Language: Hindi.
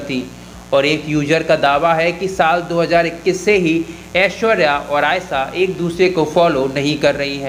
करती और एक यूजर का दावा है कि साल 2021 से ही ऐश्वर्या और आयशा एक दूसरे को फॉलो नहीं कर रही हैं